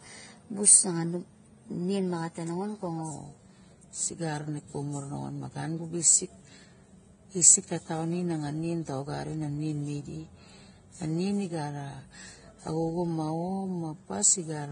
busa nien maxat bongo sigar e bunge nongon i visik ka taon o nien midi a nien igara ko xoxo ma pas igara